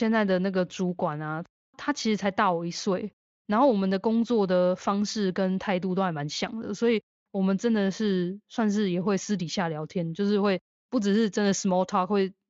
现在的那个主管啊，他其实才大我一岁。然后我们的工作的方式跟态度都还蛮像的，所以我们真的是算是也会私底下聊天，就是会不只是真的 small talk 会